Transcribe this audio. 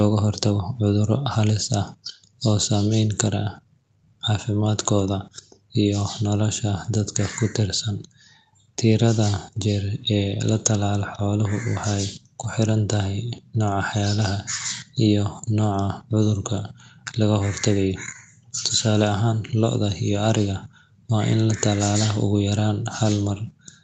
looga hortago cudurro halis ah oo saameyn kara caafimaadkooda iyo nolosha dadka ku tiirsan. Tirada jeer ee la tallaalo xooluhu waxay ku xiran tahay nooca xoolaha iyo nooca cudurka laga hortagayo. Tusaale ahaan, lo’da iyo ariga waa in la tallaalaa ugu yaraan hal mar